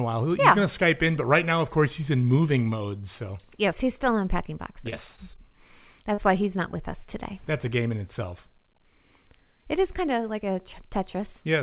a while. yeah. He's going to Skype in, but right now, of course, he's in moving mode. So yes, he's still unpacking boxes. Yes. That's why he's not with us today. That's a game in itself. It is kind of like a Tetris. Yes,